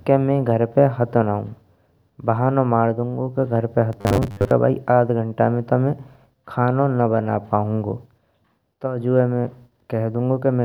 के मैं घर पे हेतनो बहानो मार दुंगो के घर पे हेतनो। चुनके भाई आध घंटा में तो खानो ना बनापाउंगो तो मैं कह दुंगो, में